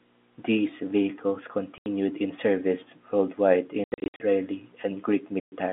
These vehicles continued in service worldwide in the Israeli and Greek militaries.